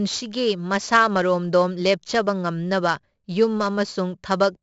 ꯄꯨꯟꯁꯤꯒꯤ ꯃꯁꯥ ꯃꯔꯣꯝꯗꯣꯝ ꯂꯦꯞꯆꯕ ꯉꯝꯅꯕ ꯌꯨꯝ ꯑꯃꯁꯨꯡ ꯊꯕꯛ